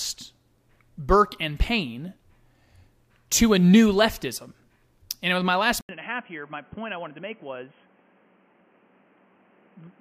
Burke and Paine to a new leftism. And with my last minute and a half here, my point I wanted to make was